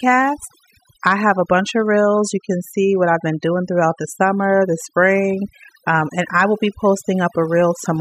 podcast. I have a bunch of reels. You can see what I've been doing throughout the summer, the spring, um, and I will be posting up a reel tomorrow